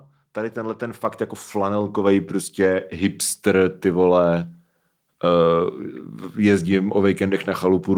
tady tenhle ten fakt jako flanelkový prostě hipster, ty vole, Eh, jezdím o víkendech na chalupu